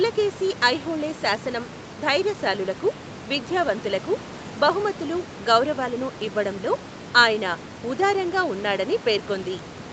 పులకేశి ఐహోళే శాసనం ధైర్యశాలులకు, విద్యావంతులకు బహుమతులు, గౌరవాలను ఇవ్వడంలో ఆయన ఉదారంగా ఉన్నాడని పేర్కొంది.